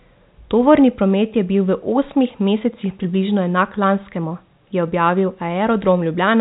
Tovorni promet je bil v osmih mesecih približno enak lanskemu, je objavil Aerodrom Ljubljana,